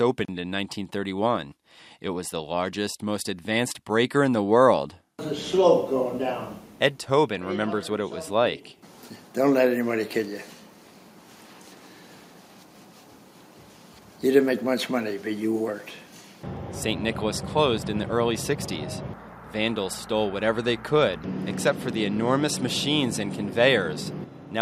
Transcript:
opened in 1931. It was the largest, most advanced breaker in the world. There's a slope going down. Ed Tobin remembers what it was like. Don't let anybody kid you. You didn't make much money, but you worked. St. Nicholas closed in the early 60s. Vandals stole whatever they could, except for the enormous machines and conveyors, now